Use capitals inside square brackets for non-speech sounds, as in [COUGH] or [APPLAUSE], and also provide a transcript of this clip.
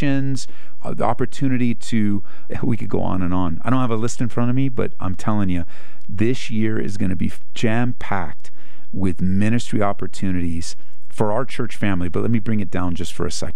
missions, uh, the opportunity to, [LAUGHS] we could go on and on. I don't have a list in front of me, but I'm telling you, this year is going to be jam packed with ministry opportunities for our church family. But let me bring it down just for a second.